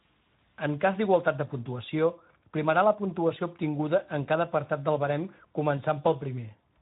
En cas d'igualtat de puntuació, primarà la puntuació obtinguda en cada apartat del barem començant pel primer.